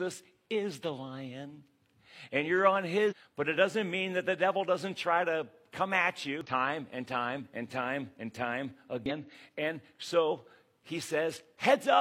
is the lion, and you're on his But it doesn't mean that the devil doesn't try to come at you time and time and time and time again. And so he says, Heads